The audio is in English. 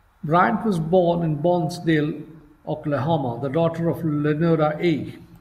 Bryant was born in Barnsdall, Oklahoma, the daughter of Lenora A.